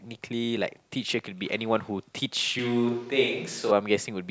technically like teacher could be anyone who teach you things so I'm guessing would